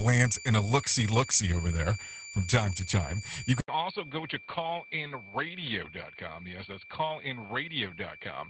glance and a look see, look see over there from time to time. You can also go to callinradio.com. Yes, that's callinradio.com,